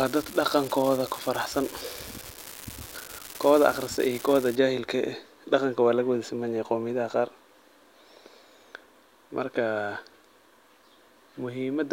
dad dhaqankooda ku faraxsan. Kooda akhriistay iyo kooda jahilka eh dhaqanka waa laga wada simanyahay qowmiyadaha qaar. Marka, muhiimadana